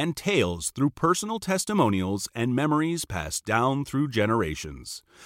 and tales through personal testimonials and memories passed down through generations.